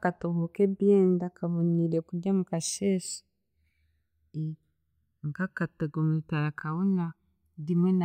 nk'akatogo k'ebyanda kaboniire kurya mukasheeshe konka akatogo omuntu arakabona rimwe na